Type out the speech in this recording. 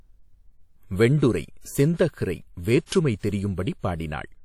வெண்டுறை, செந்தஃறை வேற்றுமை தெரியும்படிப் பாடினாள்